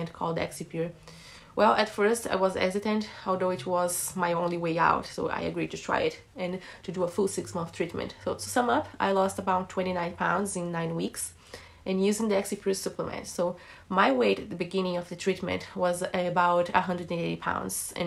called Exipure well, at first I was hesitant, although it was my only way out, so I agreed to try it and to do a full six month treatment. So, to sum up, I lost about 29 pounds in nine weeks and using the Exipure supplement. So, my weight at the beginning of the treatment was about 180 pounds, and